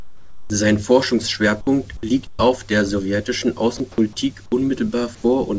Sein Forschungsschwerpunkt liegt auf der sowjetischen Außenpolitik unmittelbar vor und